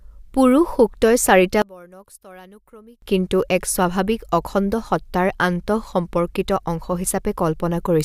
পুৰুষ সুক্তই চাৰিটা বৰ্ণক স্তৰানুক্ৰমিক, কিন্তু এক স্বাভাৱিক অখণ্ডসত্তাৰ আন্তঃসম্পৰ্কিত অংশ হিচাপে কল্পনা